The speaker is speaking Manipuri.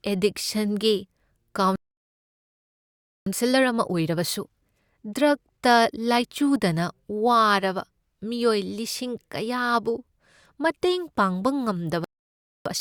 ꯑꯦꯗꯤꯛꯁꯟꯒꯤ ꯀꯥꯎꯟꯁꯦꯂꯔ ꯑꯃ ꯑꯣꯏꯖꯔꯕꯁꯨ ꯗ꯭ꯔꯛꯇ ꯂꯥꯆꯨꯗꯅ ꯋꯥꯔꯕ ꯃꯤꯑꯣꯏ ꯂꯤꯁꯤꯡ ꯀꯌꯥꯕꯨ ꯃꯇꯦꯡ ꯄꯥꯡꯕ ꯉꯝꯗꯕ